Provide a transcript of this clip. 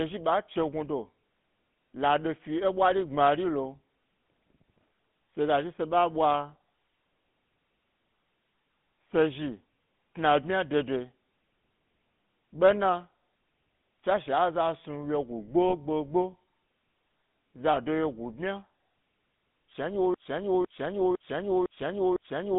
zhi ɓa chegnu do la ɗo fi ɓwari gbmari lo sega zhi se ɓa ɓwa se zhi tna bmya dedoe ɓena tswashe aza snu wyegu gbo gbo gbo zado wyegu bmya, shna nɗye wo